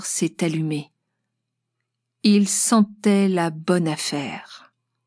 s'est allumé. Il sentait la bonne affaire.